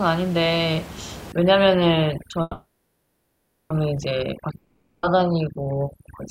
아닌데, 왜냐면은 저는 이제 밖에서 돌아다니고, 이제 쓰는 것들을 더